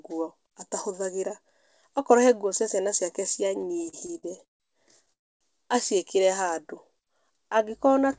nguo atahũthagĩra, akorwo hena nguo cia ciana ciake cia nyihire, aciĩkĩre handũ, angĩkorwo na tũwaru,